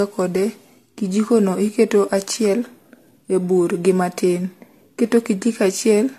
kode, kijikono iketo achiel e bur gi matin, iketo kijiko achiel,